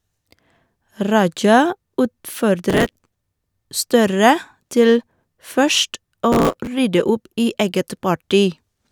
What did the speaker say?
Raja utfordret Støre til først å rydde opp i eget parti.